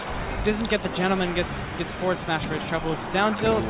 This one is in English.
still